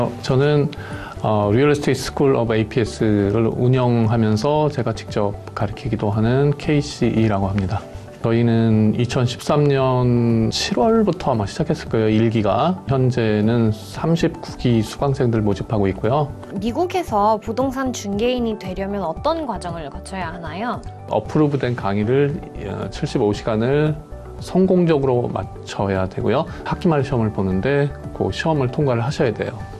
저는 리얼스테이트 스쿨 오브 APS를 운영하면서 제가 직접 가르치기도 하는 KCE라고 합니다. 저희는 2013년 7월부터 아마 시작했을 거예요. 1기가. 현재는 39기 수강생들 모집하고 있고요. 미국에서 부동산 중개인이 되려면 어떤 과정을 거쳐야 하나요? 어프로브된 강의를 75시간을 어, 성공적으로 맞춰야 되고요. 학기 말 시험을 보는데 그 시험을 통과를 하셔야 돼요.